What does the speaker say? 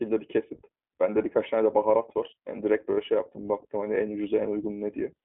şekilde bir kesip bende birkaç tane de baharat var. Yani direkt böyle şey yaptım baktım hani en ucuza en uygun ne diye.